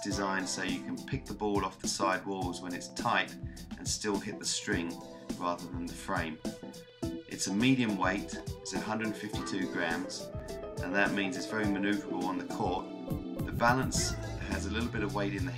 designed so you can pick the ball off the side walls when it's tight and still hit the string rather than the frame. It's a medium weight, it's 152 grams, and that means it's very maneuverable on the court. The balance has a little bit of weight in the